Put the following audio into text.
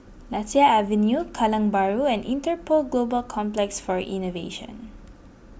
Lasia Avenue Kallang Bahru and Interpol Global Complex for Innovation